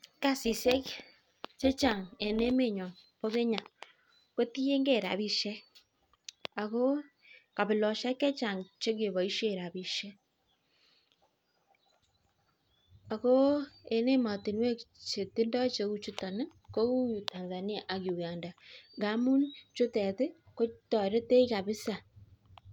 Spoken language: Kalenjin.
Kasishek kotiyengee arishek taretej kabisaa